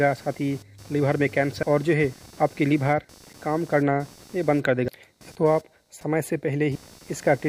देगा साथ ही लिवर में कैंसर और जो है आपकी लिवर काम करना ये बंद कर देगा तो आप समय से पहले ही इसका